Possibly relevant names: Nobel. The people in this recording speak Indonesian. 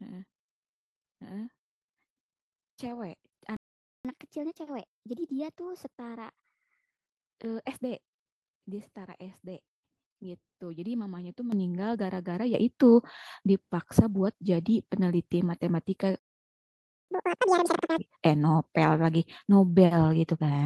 Heeh, heeh. cewek anak kecilnya cewek jadi dia tuh setara eh, SD dia setara SD gitu jadi mamanya tuh meninggal gara-gara yaitu dipaksa buat jadi peneliti matematika bu eh, apa biar bisa dapat Nobel lagi eh Nobel lagi Nobel gitu kan